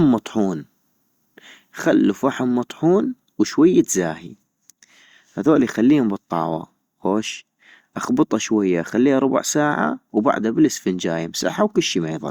مطحون، خل وفحم مطحون وشوية زاهي ، هذولي خليهم بالطاوة خوش، اخبطا شوية ، اخليها ربع ساعة ، وبعدا بالاسفنجاي امسحا وكشي ما يضل